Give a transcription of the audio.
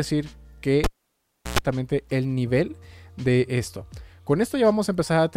decir que directamente el nivel de esto. Con esto ya vamos a empezar a